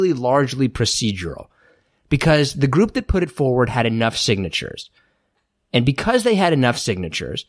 largely procedural because the group that put it forward had enough signatures. And because they had enough signatures,